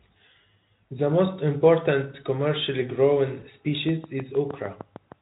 The most important commercially-grown species is okra.